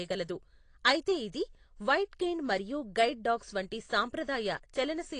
చేయగలదు, అయితే ఇది వైట్ కేన్ మరియు గైడ్ డాగ్స్ వంటి సాంప్రదాయ చలనశీలత